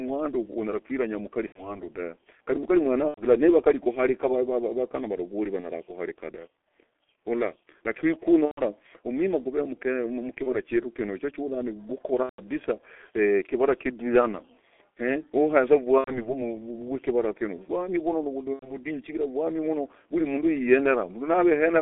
anyalah kuulika dahv ulah lakini nololah gwimah kuvekuyozaa mkenya mkivarah chetu konoo. ku chololah kivarah kiduyanaah kabisa nakiduyanaah mmm, noezah umwamii mwivulah kiinoo yani nmmdinyuu vilimnduu wenyenyah.